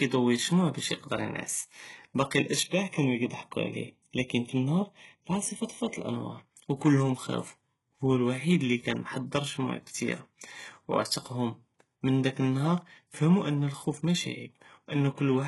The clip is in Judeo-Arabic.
קידווי א-שמו בש מא יכדר ינעס, באקי אלאשבח קנו ידהקו עליו, לקין פי אלנהאר אלעספה טפת אלאנואר, וכוללהם חאפאו, הו האלוואד לי קאן מח'דר שמוא כ'תיר ועתקוהם, מן דאק אלנהאר פהמוו אנו אלכופ מאשי עייב, ו אן קול ואחד